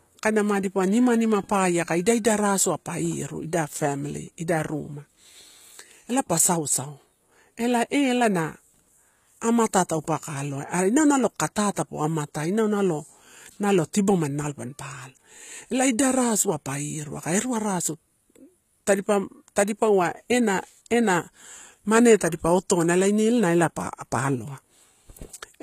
kaina ma dipauwa nim a, nim a pae aka idai, idai rasuai pa iru idai family ida ruma, ela pa saosao, elae elana amata taupauwa ka aloa are inu nalo kaka tatapo amatai inau nalo, nalo tibomani nalo mampa alo. Ela idai rasuai pa iru aka erua rasua pa ire, tapa tadipauwa na, ena. Mane etadipa ootona ine ela na ela pa aloa,